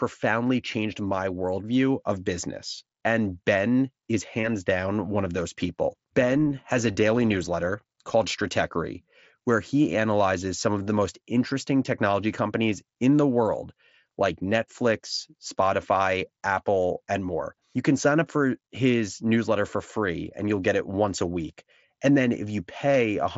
profoundly changed my worldview of business. And Ben is hands down one of those people. Ben has a daily newsletter called Stratechery, where he analyzes some of the most interesting technology companies in the world, like Netflix, Spotify, Apple, and more. You can sign up for his newsletter for free and you'll get it once a week. And then if you pay